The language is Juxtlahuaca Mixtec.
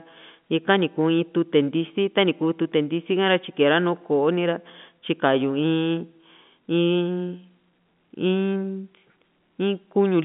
ika ni kuu in tute ntisi tani kuu tute ntisi ka ra tyikayu ra nùù k´o ni ra tyika yu in in in in kuñuli